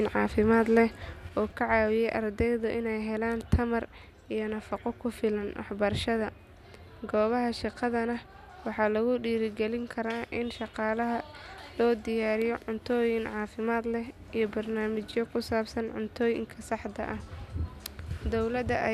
caafimaad leh oo ka caawiya ardayda inay helaan tamar iyo nafaqo ku filan waxbarashada. Goobaha shaqadana waxaa lagu dhiirrigelin karaa in shaqaalaha loo diyaariyo cuntooyin caafimaad leh iyo barnaamijyo ku saabsan cuntooyinka saxda ah. Dowladda